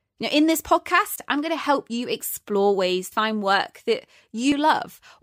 Now, in this podcast, I'm going to help you explore ways find work that you love,